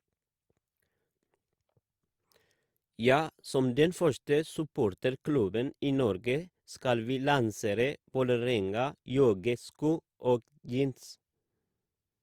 - Ja, som den første supporterklubben i Norge skal vi lansere Vålerenga-joggesko og - jeans.